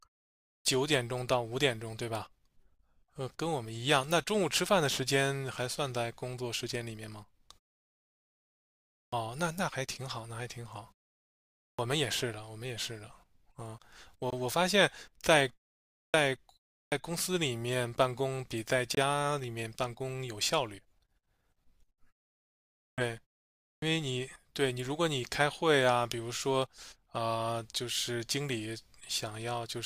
九点钟到五点钟，对吧？呃，跟我们一样。那中午吃饭的时间还算在工作时间里面吗？哦，那那还挺好，那还挺好。我们也是的，我们也是的。嗯，我我发现在，在在公司里面办公比在家里面办公有效率。对，因为你对你，如果你开会啊，比如说，啊、就是经理想要就